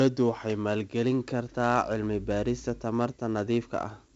waxay maalgelin kartaa cilmi-baadhista tamarta nadiifka ah.